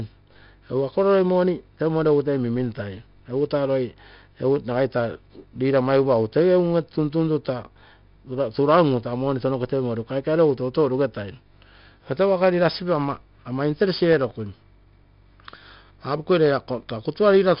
egu ako koro loi money teumoru toi minmintai egu taa roi, taa leader maigupa egu toi unge tuitui. iopa turangu money ogo tounoke teumoru loikenego toutou run rugefai, teguo leadership ama interest erokui, taa leader